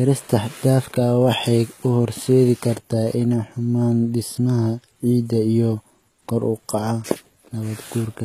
Beerista xad-dhaafka ah waxay u horseedi kartaa inay xumaato dhismaha ciidda iyo kor u kaca nabaad guurka.